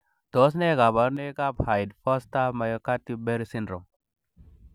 Tos nee koborunoikab Hyde Forster Mccarthy Berry syndrome?